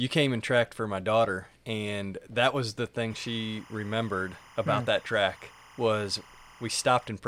You came and tracked for my daughter, and that was the thing she remembered about mm-hmm. that track was we stopped and